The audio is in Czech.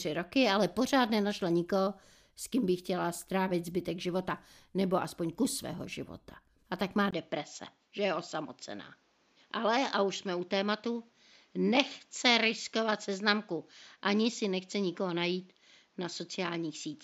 roky, ale pořád nenašla nikoho, s kým by chtěla strávit zbytek života, nebo aspoň kus svého života. A tak má deprese, že je osamocená. Ale, a už jsme u tématu, nechce riskovat seznamku, ani si nechce nikoho najít na sociálních